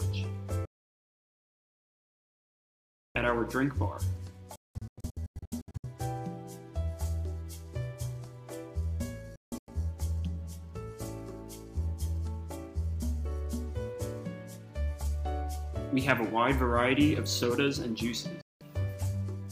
at our drink bar. We have a wide variety of sodas and juices.